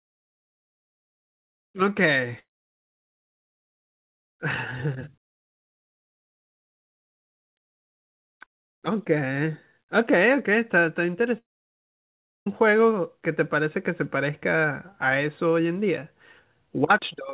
Ok. Ok. Ok, ok, está, está interesante. juego que te parece que se parezca a eso hoy en día? Watch